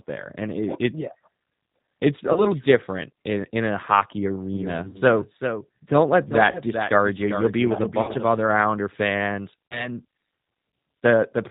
there and it, it's yeah it's a little different in, in a hockey arena. So don't let that discourage you. You'll be with a bunch of other Islander fans and the the